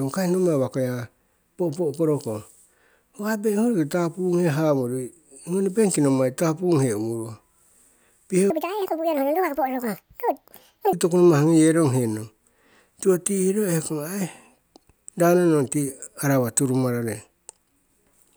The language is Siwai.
ong kai nommai wakoya po'po'koro kong, ho ai benki roki tapunghe hamorui ngoni bank nommai tapunghe hamorui umurong. Piheupito ai nohrong ro wako po'roro kong ro noniki toku namah ngeyeronghe nong, tiwo tihro ehkong ai rano nong ti arawa turumarare.